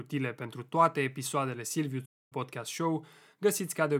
utile pentru toate episoadele Silviu Podcast Show găsiți ca de